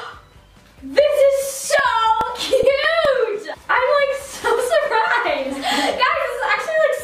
This is so cute. I'm like so surprised. Guys, this is actually like